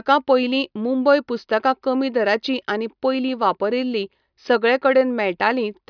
पयलीं मुंबय पुस्तकां कमी दराचीं आनी पयलीं वापरिल्लीं सगळे कडेन मेळटालीं